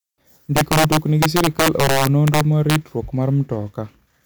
Ndiko mtokni gi sirkal oriwo nonro mar ritruok mar mtoka.